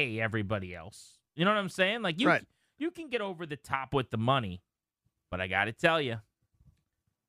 everybody else. You know what I'm saying? Like you right. you can get over the top with the money, but I got to tell you,